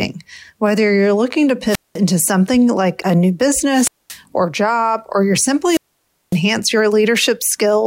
Whether you're looking to pivot into something like a new business or job, or you're simply enhance your leadership skills